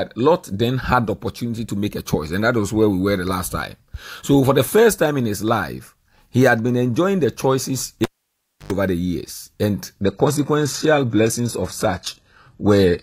Lot then had the opportunity to make a choice, and that was where we were the last time. So, for the first time in his life, he had been enjoying the choices over the years, and the consequential blessings of such were